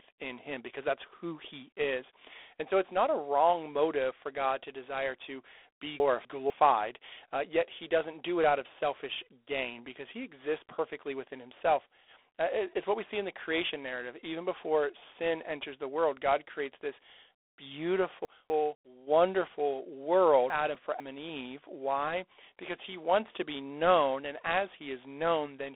in him because that's who he is. And so it's not a wrong motive for God to desire to be glorified. Uh, yet he doesn't do it out of selfish gain because he exists perfectly within himself. Uh, it's what we see in the creation narrative. Even before sin enters the world, God creates this beautiful, wonderful world for Adam and Eve. Why? Because he wants to be known, and as he is known, then